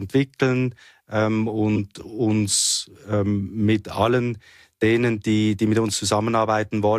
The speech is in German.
weiterentwickeln ähm, und uns ähm, mit allen denen, die, die mit uns zusammenarbeiten